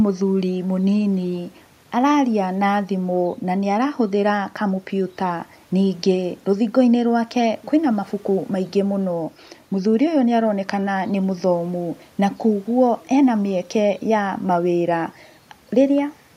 mũthuri mũnini, araria na thimũ na nĩ arahũthĩra kompiuta . Ningĩ rũthingo-inĩ rũake kũĩ na mabuku maingĩ mũno. Mũthuri ũyũ nĩaronekana nĩ mũthomu, na kuoguo ena mĩeke ya mawĩra. Rĩrĩa